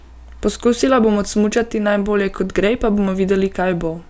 Poskusila bom odsmučati najbolje kot gre, pa bomo videli kaj bo.